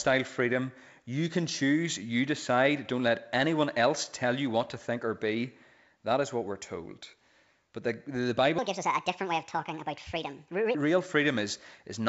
freedom. You can choose, you decide. Don't let anyone else tell you what to think or be. That is what we're told. But the, the Bible gives us a, a different way of talking about freedom. real freedom is, is